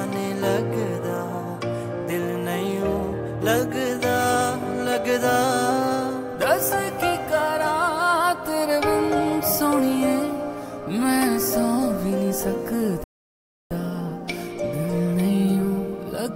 ਨਹੀਂ ਲੱਗਦਾ ਦਿਲ ਨਹੀਂ ਲੱਗਦਾ ਲੱਗਦਾ ਦੱਸ ਕੀ ਕਰਾਂ ਤੇਰੇ ਬਿਨ ਸੋਈਏ ਮੈਂ ਸੌ ਵੀ ਨਹੀਂ ਸਕਦਾ ਦਿਲ ਨਹੀਂ